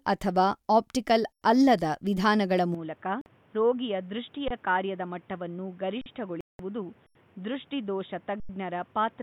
ಅಥವಾ ಆಪ್ಟಿಕಲ್ ಅಲ್ಲದ ವಿಧಾನಗಳ ಮೂಲಕ ರೋಗಿಯ ದೃಷ್ಟಿಯ ಕಾರ್ಯದ ಮಟ್ಟವನ್ನು ಗರಿಷ್ಠಗೊಳಿಸುವುದು ದೃಷ್ಟಿದೋಷ ತಜ್ಞರ ಪಾತ್ರವಾಗಿದೆ.